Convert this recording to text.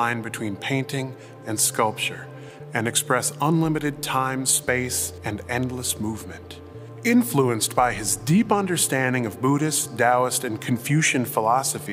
line between painting and sculpture and express unlimited time, space, and endless movement. Influenced by his deep understanding of Buddhist, Taoist, and Confucian philosophies,